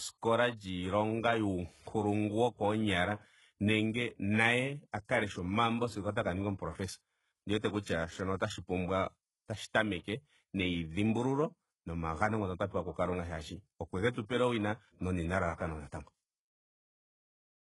lyoskola lyiilonga yuunkulungu wookoonyala nenge naye a ka leshe omambo sigo a ka ninga omuprofessor ondi wete kutya shoka otashi pumbwa. otashi tameke neidhimbululo nomagano ngoka twa pewa ku kalunga shaashi okwege tu pela owina nonelalakano natango.